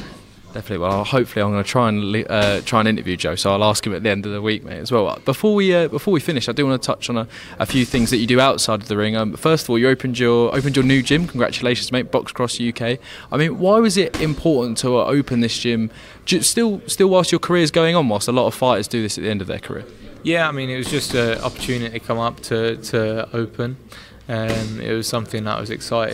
Definitely. Well, hopefully, I'm going to try and uh, try and interview Joe, so I'll ask him at the end of the week, mate, as well. Before we uh, before we finish, I do want to touch on a, a few things that you do outside of the ring. Um, first of all, you opened your opened your new gym. Congratulations, mate, BoxCross UK. I mean, why was it important to uh, open this gym? Still, still, whilst your career is going on, whilst a lot of fighters do this at the end of their career. Yeah, I mean, it was just an opportunity to come up to to open. Um, it was something that I was excited